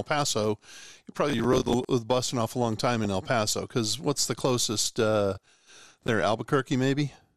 Paso, you probably rode the, the bus an awful long time in El Paso because what's the closest uh, there? Albuquerque, maybe.